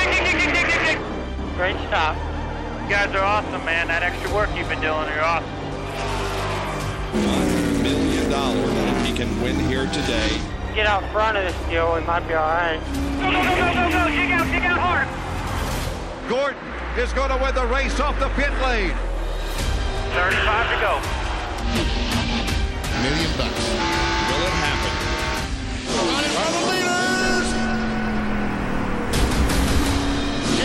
10-4. Great stop. You guys are awesome, man. That extra work you've been doing, you're awesome. $1 million if he can win here today get out front of this deal, we might be all right. Go, go, go, go, go, Dig out, dig out hard. Gordon is going to win the race off the pit lane. 35 to go. million bucks. Will it happen? Running for the leaders!